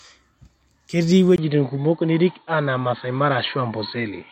keeti wuejitin kumok nirik anaa maasai mara ashu Amboseli